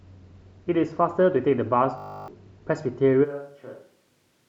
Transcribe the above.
it is faster to take the bus Presbyterian Church